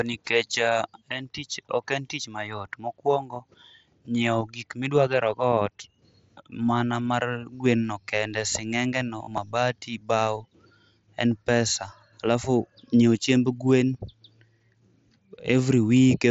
nikech en tich ok en tich mayo, mokuongo nyiewo gik midwa gerogo ot mana mar gwen no kendo sing'enge no, mabati, bao en pesa alafu nyiewo chiemb gwen every week,